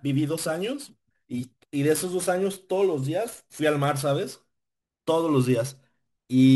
viví dos años y, y de esos dos años todos los días fui al mar, ¿sabes? Todos los días. Y